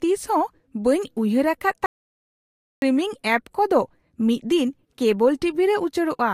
ᱛᱤᱥᱦᱚᱸ ᱵᱟᱹᱧ ᱩᱭᱦᱟᱹᱨ ᱟᱠᱟᱫ ᱥᱴᱨᱤᱢᱤᱝ ᱮᱹᱯ ᱠᱚᱫᱚ ᱢᱤᱫᱽᱫᱤᱱ ᱠᱮᱵᱚᱞ ᱴᱤᱵᱷᱤᱨᱮ ᱩᱪᱟᱲᱚᱜᱼᱟ